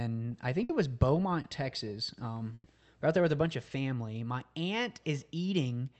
I think it was Beaumont, Texas. Um, we're out there with a bunch of family. My aunt is eating;